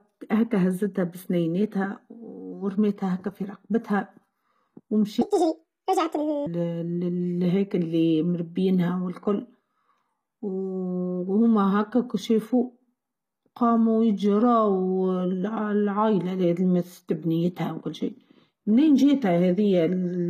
هاكا هزتها بسنيناتها و رميتها هاكا في رقباتها و مشيت تجري رجعت ل عيك ااا الي مربينها و الكل و هما هاكا كشافو قامو يجرو للعايله الي تبنيتها و كل شئ منين جيتها هاذيا